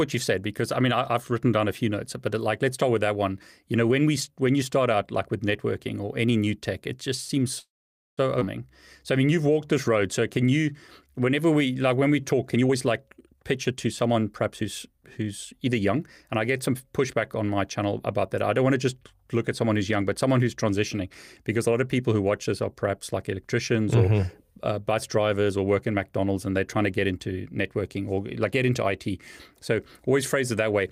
what you've said because I mean, I, have written down a few notes, but like, let's start with that one. You know, when we when you start out like with networking or any new tech, it just seems so overwhelming. So I mean, you've walked this road, so can you, whenever we like when we talk, can you always like picture to someone perhaps who's who's either young, and I get some pushback on my channel about that. I don't want to just look at someone who's young, but someone who's transitioning, because a lot of people who watch this are perhaps like electricians mm-hmm. or uh, bus drivers or work in McDonald's, and they're trying to get into networking or like get into IT. So always phrase it that way.